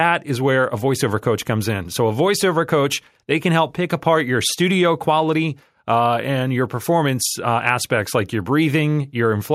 that is where a voiceover coach comes in. So a voiceover coach, they can help pick apart your studio quality. Uh, and your performance uh, aspects like your breathing, your